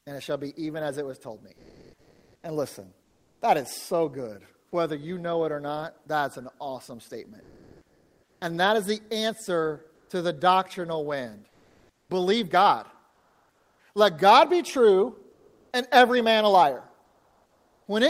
and it shall be even as it was told me. And listen, that is so good. Whether you know it or not, that's an awesome statement. And that is the answer to the doctrinal wind believe God. Let God be true and every man a liar. When it